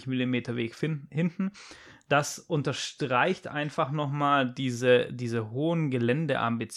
mm Weg hinten das unterstreicht einfach nochmal diese, diese hohen Geländeambitionen